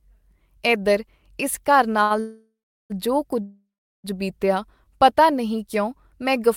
ਏਧਰ ਇਸ ਘਰ ਨਾਲ ਜੋ ਕੁੱਝ ਬੀਤਿਆ ਪਤਾ ਨਹੀਂ ਕਿਉਂ ਮੈਂ